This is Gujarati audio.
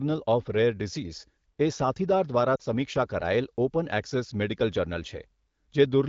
જર્નલ ઑફ રેર ડિસીઝ એ સાથીદાર દ્વારા સમીક્ષા કરાયેલ ઓપન ઍક્સેસ મેડિકલ જર્નલ છે જે